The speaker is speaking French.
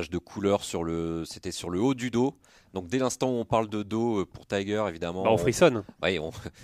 de couleur sur le, c'était sur le haut du dos. Donc dès l'instant où on parle de dos euh, pour Tiger, évidemment, bah on, frissonne. Oui,